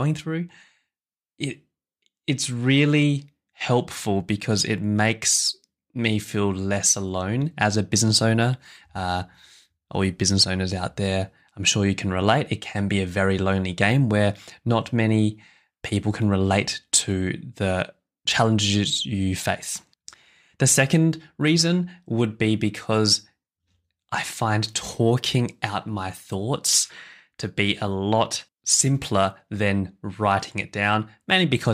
going through, it it's really helpful because it makes me feel less alone as a business owner. Uh, all you business owners out there, I'm sure you can relate. It can be a very lonely game where not many people can relate to the challenges you face. The second reason would be because I find talking out my thoughts to be a lot simpler than writing it down, mainly because